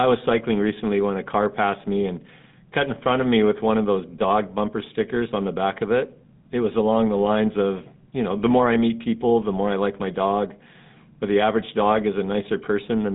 I was cycling recently when a car passed me and cut in front of me with one of those dog bumper stickers on the back of it. It was along the lines of, you know, the more I meet people, the more I like my dog, or the average dog is a nicer person than